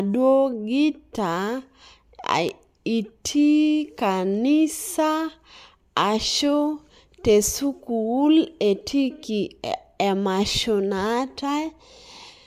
enaduo gita itii kanisa ashu tesukul etiiki embae emasho naatae